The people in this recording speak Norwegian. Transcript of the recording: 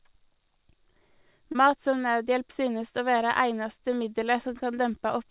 Mat som naudhjelp synest å vera einaste middelet som kan dempa